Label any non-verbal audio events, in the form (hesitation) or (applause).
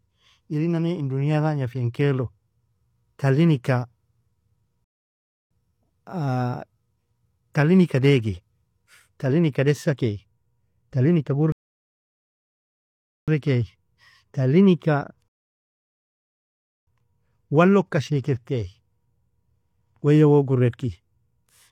irinane in dunyal agnafin kailo, talin ika (hesitation) dagie, talin ika desakai, talin ika gurikai, talin ika waloka ashrikir tai, waya woo guredki,